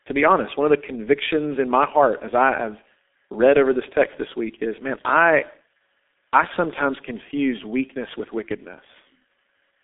to be honest, one of the convictions in my heart as I have read over this text this week is man, I, I sometimes confuse weakness with wickedness.